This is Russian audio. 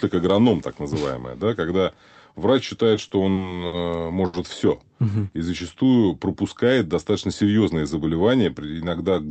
агроном, так называемая, да, когда врач считает, что он э, может все. Угу. И зачастую пропускает достаточно серьезные заболевания, иногда